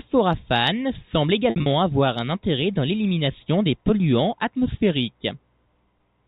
sulforaphane semble également avoir un intérêt dans l'élimination des polluants atmosphériques.